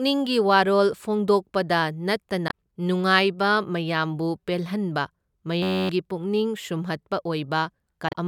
ꯄꯨꯛꯅꯤꯡꯒꯤ ꯋꯥꯔꯣꯜ ꯐꯣꯡꯗꯣꯛꯄꯗ ꯅꯠꯇꯅ ꯅꯨꯡꯉꯥꯏꯕ ꯃꯌꯥꯝꯕꯨ ꯄꯦꯜꯍꯟꯕ ꯃꯌꯥꯝꯒꯤ ꯄꯨꯛꯅꯤꯡ ꯁꯨꯝꯍꯠꯄ ꯑꯣꯏꯕ